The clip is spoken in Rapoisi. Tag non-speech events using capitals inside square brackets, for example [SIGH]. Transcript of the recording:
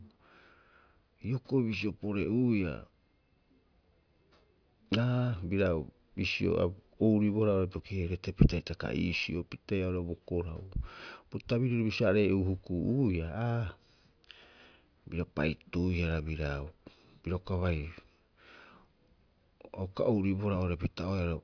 Hioko'i bisio pore'uiaa, aa bisio a ouribohara oo'ore [UNINTELLIGIBLE] retepita hitaka iisio pitee oo'ore bo korau. Bo tabiriri bisio aree'uu huku'uiaa, aa bira pa'ituihara biraa. Bira uka bai, a uka ouribohara oo'ore pita'oeaa.